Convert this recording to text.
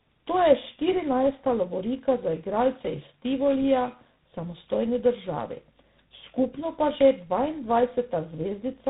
To je štirinajsta lovorika za igralce iz Tivolija v samostojni državi, skupno pa že dvaindvajseta zvezdica